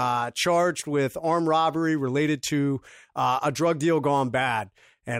uh, charged with armed robbery related to uh, a drug deal gone bad and